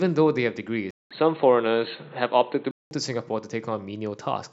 even though they have degrees some foreigners have opted to move to Singapore to take on menial tasks